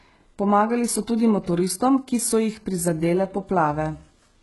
Pomagali so tudi motoristom, ki so jih prizadele poplave.